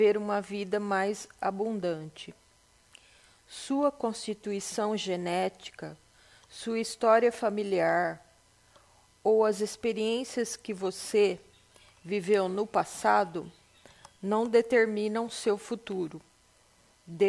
uma vida mais abundante. Sua constituição genética, sua história familiar ou as experiências que você viveu no passado não determinam seu futuro.